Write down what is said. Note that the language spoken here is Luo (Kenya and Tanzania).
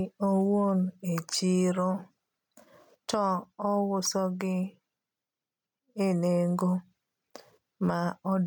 owuon e chiro to ouso gi e nengo ma